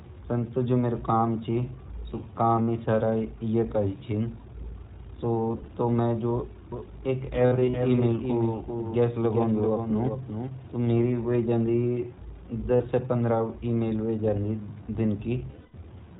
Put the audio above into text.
man email ID ता बनाई ची इ-मेल आईडी ते मै सिर्फ अपना ऑफिसियल कामते यूज़ करदु वन मिते इथी ज़रूरत कखि नि पड़दी ई-मेलो काम कनोते, मि काती भेजन यु मेसे नि बताई जन किलेकी